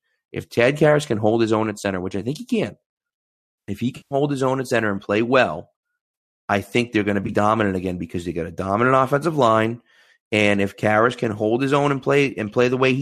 If Ted Karras can hold his own at center, which I think he can, if he can hold his own at center and play well, I think they're going to be dominant again because they got a dominant offensive line. And if Karras can hold his own and play and play the way he